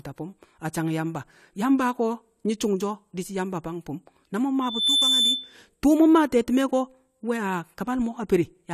Mwa̱ta̱ fi̱i̱m a̱chi̱ng ya̱mba̱, ya̱mba̱ ko̱ yi̱ chu̱ng cho̱ di̱chi̱ ya̱mba̱ fa̱ng fi̱m na̱ mu̱n ma̱bu̱ tu̱ Kwa̱ng e di̱ tu̱u̱ mu̱ngma̱a̱ teti̱meko̱ we mwa̱lu̱m a̱ka̱ba̱lle ya̱mba̱,